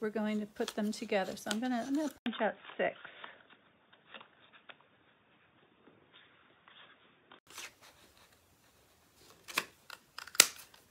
we're going to put them together. So I'm going to I'm going to punch out six.